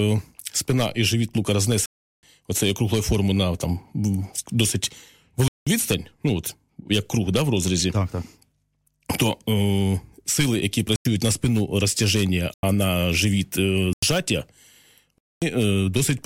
Е, спина і живіт лука рознесені оцею круглою форму на там досить велику відстань, ну от як круг да, в розрізі, так, так. то е, сили, які працюють на спину розтяження, а на живіт е, зжаття, е, досить